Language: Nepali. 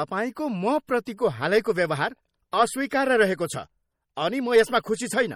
तपाईँको मप्रतिको हालैको व्यवहार अस्वीकार्य रहेको छ अनि म यसमा खुसी छैन।